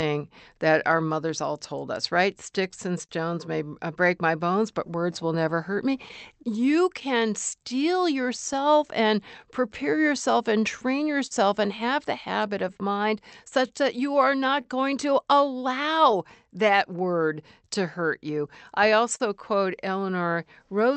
saying that our mothers all told us right sticks and stones may uh, break my bones but words will never hurt me you can steel yourself and prepare yourself and train yourself and have the habit of mind such that you are not going to allow that word to hurt you. I also quote Eleanor